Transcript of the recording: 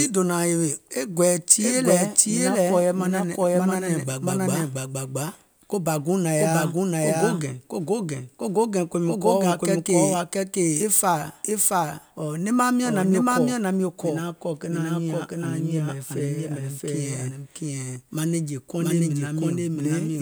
tii dònȧȧŋ yèwè, e gɔ̀ɛ̀ɛ̀ tìyèe lɛɛ̀ mìŋ naŋ kɔ̀ yɛi maŋ nanɛ̀ŋ gbȧ gbȧ gbȧ, ko bȧ guùŋ nȧŋ yaȧ ko googɛ̀ɛ̀ŋ, ko googɛ̀ɛ̀ŋ kòò mìŋ kɔ̀ɔ̀ wa, kɛɛ kèè e fà nemaaŋ miɔ̀ŋ naŋ mio kɔɔ̀, mìŋ naaŋ kɔ̀ kenȧŋ anyùùŋ nyaŋ ȧŋ naim yɛ̀mɛ̀ fɛ̀ɛ̀ ȧŋ naim kìɛ̀ŋ maŋ nɛ̀ŋjè kɔnè mìŋ naŋ miŋ gbìlè